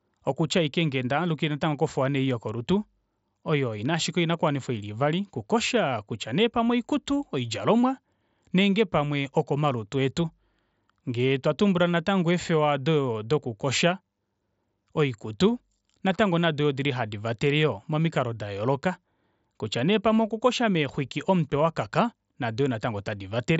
okutya aike ngee ndaalukile neekofewa eyi yokolutu oyo ina ashike oinakuwanfiwa ili ivali, oukukosha kutya nee pamwe oikutu oidjalomwa nenge pamwe okomalutu etu. Ngee twatumbula natango eefewa aado doku kosha oikutu natango nado odili hadi vatele yoo momikalo dayooloka kutya nee pamwe okukosha meexwiki omutwe wakakaka nado yoo natango ota divatele.